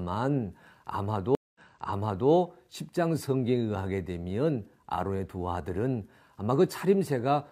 아마도 10장 성경에 의하게 되면 아론의 두 아들은 아마 그 차림새가